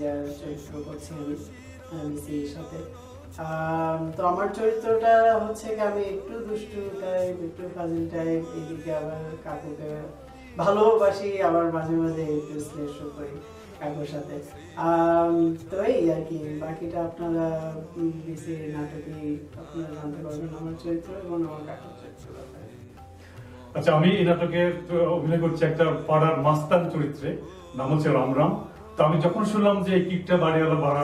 চরিত্র করছি আমি মিসির সাথে তো আমার চরিত্রটা হচ্ছে কি আমি একটু দুষ্টু টাইপ একটু টাইপ এদিকে আবার কাকুকে ভালোবাসি আবার মাঝে মাঝে একটু শ্লেষ করি কাকুর সাথে তো এই আর কি বাকিটা আপনারা বেশি নাটকে আপনারা জানতে পারবেন আমার চরিত্র এবং আমার কাকুর চরিত্র আচ্ছা আমি এই নাটকে অভিনয় করছি একটা পাড়ার মাস্তান চরিত্রে নাম হচ্ছে রামরাম তো আমি যখন শুনলাম যে কিকটা বাড়িওয়ালা ভাড়া